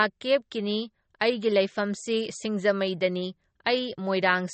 ꯀꯦꯕꯀꯤꯅꯤ, ꯑꯩꯒꯤ ꯂꯩꯐꯝꯁꯤ ꯁꯤꯡꯖꯃꯩꯗꯅꯤ, ꯑꯩ ꯃꯣꯏꯔꯥꯡ